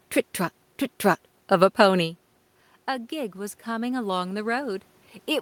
trit trot, trit trot of a pony. A gig was coming along the road. It